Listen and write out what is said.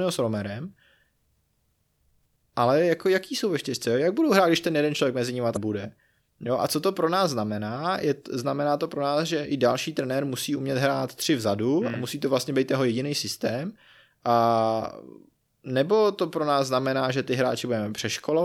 s Romerem, ale jako jaký jsou ve štěstce? Jak budou hrát, když ten jeden člověk mezi nimi nebude? Jo, a co to pro nás znamená? Je, znamená to pro nás, že i další trenér musí umět hrát tři vzadu hmm. a musí to vlastně být jeho jediný systém. A nebo to pro nás znamená, že ty hráči budeme přeškolovat